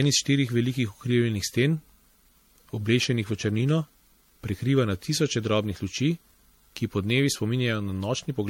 iz štirih velikih ukrivljenih sten, oblečenih v črnino, prekriva na tisoče drobnih luči, ki podnevi spominjajo na nočni